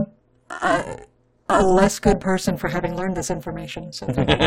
a, uh, a less good person for having learned this information so